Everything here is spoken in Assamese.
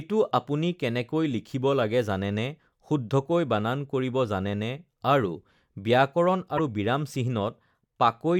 এইটো আপুনি কেনেকৈ লিখিব লাগে জানেনে, শুদ্ধকৈ বানান কৰিব জানেনে আৰু ব্যাকৰণ আৰু বিৰাম চিহ্নত পাকৈত